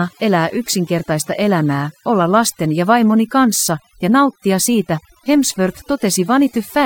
elää yksinkertaista elämää, olla lasten ja vaimoni kanssa ja nauttia siitä, Hemsworth totesi Vanity Fair